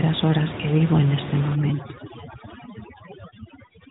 horas que vivo en este momento?